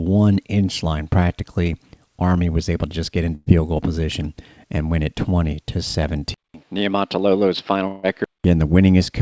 one inch line practically. Army was able to just get into field goal position and win it 20 to 17. Niumatalolo's final record, again the winningest